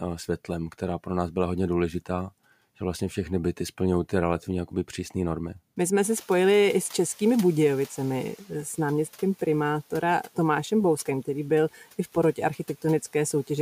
eh, světlem, která pro nás byla hodně důležitá, že vlastně všechny byty splňují ty relativně jakoby přísné normy. My jsme se spojili i s českými Budějovicemi, eh, s náměstkem primátora Tomášem Bouskem, který byl i v porotě architektonické soutěže,